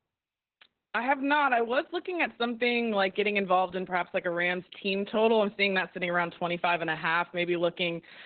I have not. I was looking at something like getting involved in perhaps like a Rams team total. I'm seeing that sitting around 25 and a half, maybe looking